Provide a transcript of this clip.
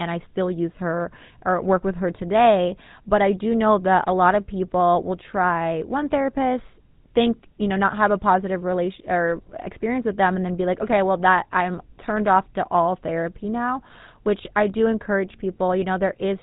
and I still use her or work with her today. But I do know that a lot of people will try one therapist, think, you know, not have a positive relation or experience with them and then be like, okay, well, that I'm turned off to all therapy now, which I do encourage people. You know, there is